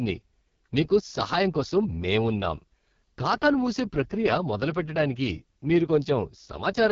మీకు సహాయంకోసం మేమున్నాం. ఖాతాను మూసే ప్రక్రియ మొదలు పెట్టడానికి మీరు కొంచెం సమాచారాన్ని